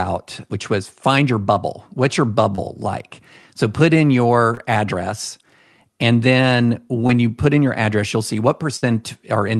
out, which was find your bubble. What's your bubble like? So put in your address. And then when you put in your address, you'll see what percent are